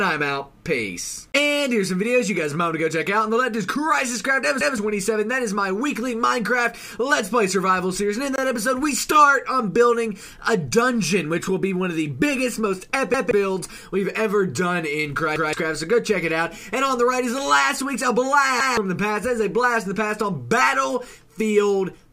I'm out. Peace. And here's some videos you guys might want to go check out, and the let is cool. CrysisCraft episode 27. That is my weekly Minecraft Let's Play Survival series. And in that episode, we start on building a dungeon, which will be one of the biggest, most epic builds we've ever done in CrysisCraft. So go check it out. And on the right is last week's A Blast from the Past. That is a blast in the past on Battle Battlefield